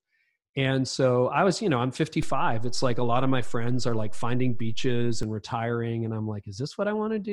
And so I was, you know, I'm 55. It's like a lot of my friends are like finding beaches and retiring. And I'm like, is this what I want to do?